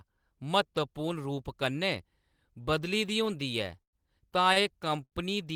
म्हत्तवपूर्ण रूप कन्नै बदली दी होंदी ऐ, तां एह्‌‌ कंपनी